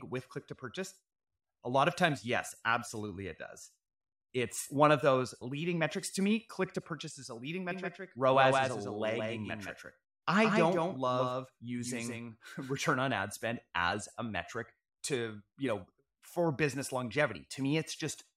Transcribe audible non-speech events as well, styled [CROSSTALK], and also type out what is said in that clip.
with click to purchase? A lot of times, yes, absolutely it does. It's one of those leading metrics. To me, click to purchase is a leading metric, ROAS is a lagging metric. I don't love using [LAUGHS] return on ad spend as a metric to, you know, for business longevity. To me, it's just